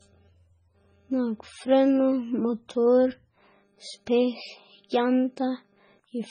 nak freno, motor, spej, yanta y